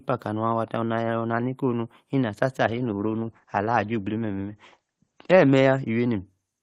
kpaka, nnu-waa tamme, nay or, ali konu, ina-tan, ahíe, no-oro-nu, alaah, aj̄u-gblene, nme-mmem, eme-ya, iwi-enem,